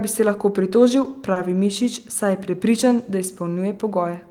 bi se lahko pritožil, pravi Mišič, saj je prepričan, da izpolnjuje pogoje.